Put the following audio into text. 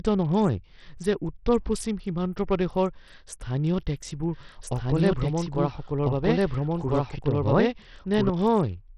নহয় যে উত্তৰ-পশ্চিম সীমান্ত প্ৰদেশৰ স্থানীয় টেক্সিবোৰ অকলে ভ্ৰমণ কৰাসকলৰ বাবে সুৰক্ষিত হয় নে নহয়।